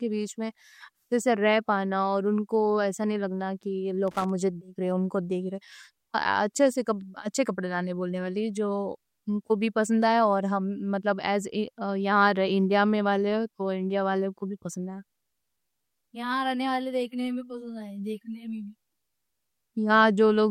کے بیچ میں اچھے سے رہ پائنا۔ اور انہوں کو ایسا نہیں لگنا کہ لوکاں مجھے دیکھ رہے، انہوں کو دیکھ رہے اچھے کپڑے لانے بولنے والی۔ جو انہوں کو بھی پسند آئے۔ یہاں رہے انڈیا میں والے تو انڈیا والے کو بھی پسند آئے۔ یہاں رہنے والے دیکھنے میں بھی پسند آئے۔ دیکھنے میں بھی پسند آئے۔ یہاں جو لوگ